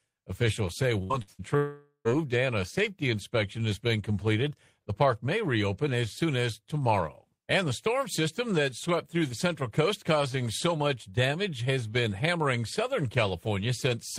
Officials say once the tree removed and a safety inspection has been completed, the park may reopen as soon as tomorrow. And the storm system that swept through the central coast, causing so much damage, has been hammering Southern California since